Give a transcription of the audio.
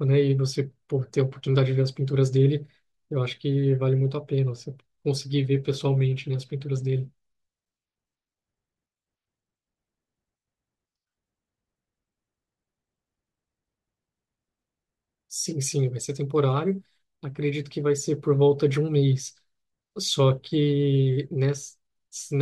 né? E você por ter a oportunidade de ver as pinturas dele, eu acho que vale muito a pena você conseguir ver pessoalmente, né, as pinturas dele. Sim, sim, vai ser temporário. Acredito que vai ser por volta de um mês. Só que nessa,